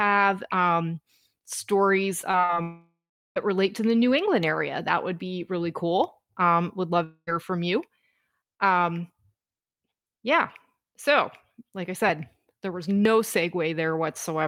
have um, stories um, that relate to the New England area, that would be really cool. Um, would love hear from you. yeah. So, like I said, there was no segue there whatsoever,